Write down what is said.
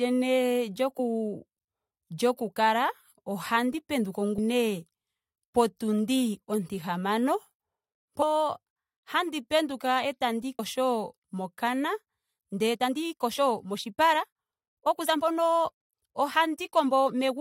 lyolyene lyoku ku- kala ohandi penduka ongula onene potundi onti hamano. mpono handi penduka etandii yogo mokana. ndele tandii yogo moshipala. Okuza mpono ohandi kombo megumbo.